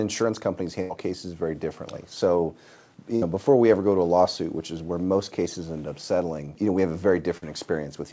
insurance companies handle cases very differently. So, you know, before we ever go to a lawsuit, which is where most cases end up settling, you know, we have a very different experience with